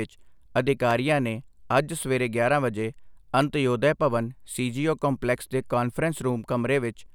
ਵਿੱਚ ਅਧਿਕਾਰੀਆਂ ਨੇ ਅੱਜ ਸਵੇਰੇ ਗਿਆਰਾਂ ਵਜੇ ਅੰਤਯੋਦਯ ਭਵਨ, ਸੀਜੀਓ ਕੰਪਲੈਕਸ ਦੇ ਕਾਨਫਰੰਸ ਰੂਮ ਕਮਰੇ ਵਿੱਚ